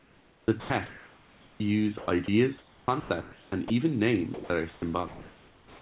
The texts use ideas, concepts and even names that are symbolic.